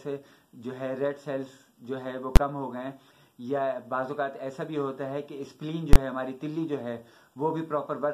से जो है रेड सेल्स जो है वो कम हो गए या बाज़ात ऐसा भी होता है कि स्प्लीन जो है हमारी तिल्ली जो है वो भी प्रॉपर वर्क